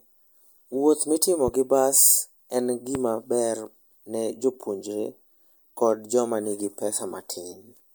wuoth mitimo gi bas en gima ber ne jopuonjre koda joma nigi pesa matin.